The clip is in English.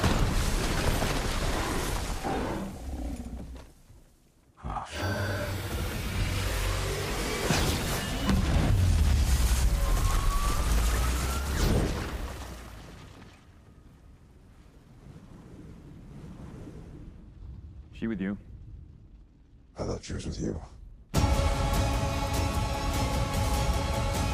with you? I thought she was with you.